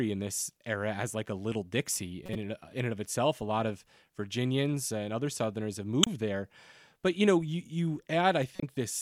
in this era as like a little Dixie in and, in and of itself. A lot of Virginians and other Southerners have moved there, but you know, you you add I think this